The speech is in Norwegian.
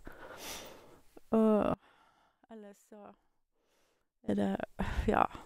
Og er det, ja.